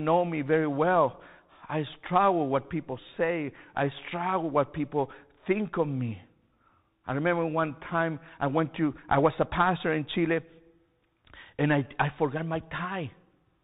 know me very well, I struggle what people say. I struggle what people think of me. I remember one time I went to, I was a pastor in Chile, and I, I forgot my tie.